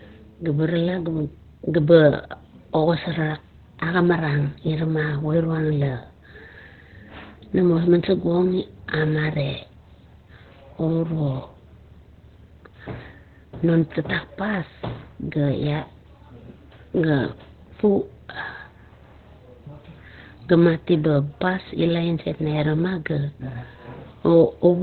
Ga barala gameng ga ogosarang, agimarang irama a poi ruang, namo man saguong amare uro tatak pas ga, gamatiba pas la ila nai irama ga